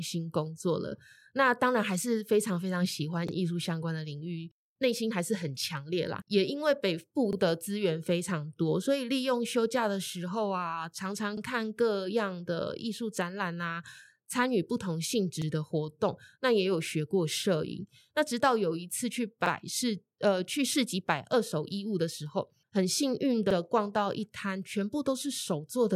心工作了。那当然还是非常非常喜欢艺术相关的领域，内心还是很强烈啦。也因为北部的资源非常多，所以利用休假的时候啊，常常看各样的艺术展览啊。参与不同性质的活动，那也有学过摄影。那直到有一次去摆市，呃，去市集摆二手衣物的时候，很幸运的逛到一摊，全部都是手做的